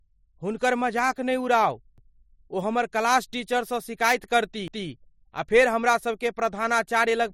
हुनकर मजाक नहि उड़ाउ। ओ हमर क्लास टीचरसँ शिकायत करतीह आ फेर हमरा सभकेँ प्रधानाचार्य लग